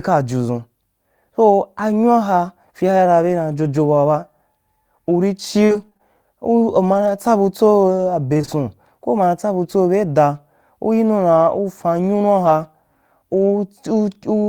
kaa judʒun, so anyu aha fyea ra bena jojo dʒun bau ba uri chiu u u mana tsabutso abesun ko umana tsa butso be eda u yinu dan u fan nyunya ka u u